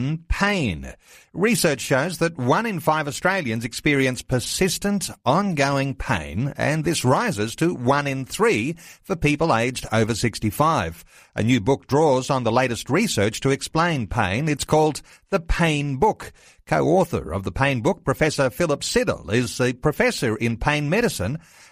in pain. Research shows that one in five Australians experience persistent, ongoing pain, and this rises to one in three for people aged over 65. A new book draws on the latest research to explain pain. It's called The Pain Book co-author of the pain book, Professor Philip Siddall, is the professor in pain medicine